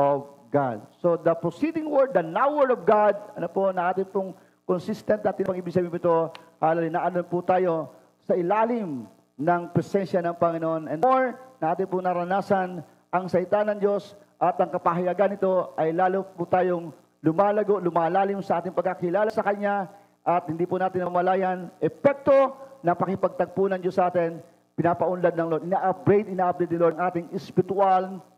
of God. So the proceeding Word, the now Word of God, ano po, na atin pong consistent na ang ibig sabihin ito, halin na ano po tayo sa ilalim ng presensya ng Panginoon. And the more na atin po naranasan ang salita ng Diyos, at ang kapahayagan nito ay lalo po tayong lumalago, lumalalim sa ating pagkakilala sa Kanya at hindi po natin namamalayan epekto ng pakipagtagpo ng Diyos sa atin, pinapaunlad ng Lord. Ina-upgrade, ina-upgrade ni Lord ang ating spiritual